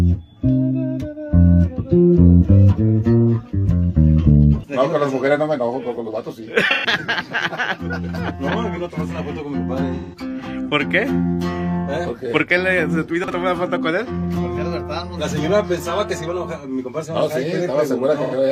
las mujeres no me enojo, con los vatos sí. no, que no tomaste una foto con mi padre. ¿Por qué? ¿Eh? ¿Por qué, ¿Por qué le, se, tuviste a tomar una foto con él? La señora pensaba que se iba a Mi compadre se iba a enojar. No, sí, estaba segura que yo era